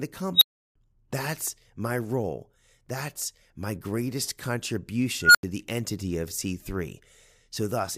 the company. That's my role. That's my greatest contribution to the entity of C3. So, thus,